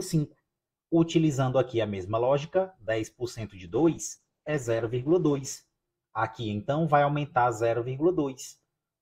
Utilizando aqui a mesma lógica, 10% de 2 é 0,2. Aqui, então, vai aumentar 0,2.